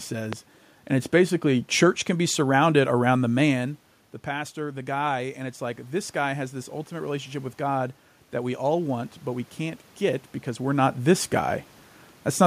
says. And it's basically church can be surrounded around the man, the pastor, the guy. And it's like this guy has this ultimate relationship with God that we all want, but we can't get because we're not this guy. That's not